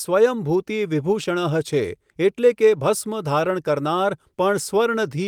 સ્વયં ભૂતિ વિભૂષણઃ છે, એટલે કે ભસ્મ ધારણ કરનાર પણ સર્વધિપઃ